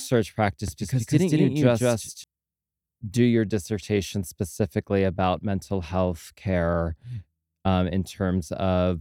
research practice because didn't you just do your dissertation specifically about mental health care um, in terms of